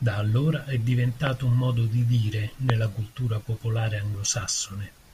Da allora è diventato un modo di dire nella cultura popolare anglosassone.